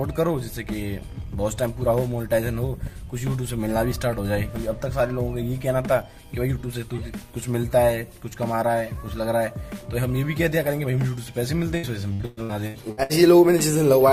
करो जिससे कि बहुत टाइम पूरा हो मोनिटाइजन हो कुछ यूट्यूब से मिलना भी स्टार्ट हो जाए क्योंकि अब तक सारे लोगों का यही कहना था कि भाई यूट्यूब से तो कुछ मिलता है कुछ कमा रहा है कुछ लग रहा है तो हम ये भी कह दिया करेंगे भाई हम यूट्यूब से पैसे मिलते हैं इस वजह से वीडियो बना दें गाय ये लोग मैंने जिस दिन लगवाया